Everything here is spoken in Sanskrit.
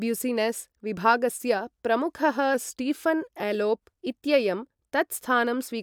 ब्युसिनेस् विभागस्य प्रमुखः स्टीऴन् एलोप् इत्ययं तत् स्थानं